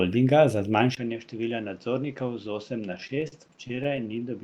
Holdinga za zmanjšanje števila nadzornikov z osem na šest včeraj ni dobila zadostne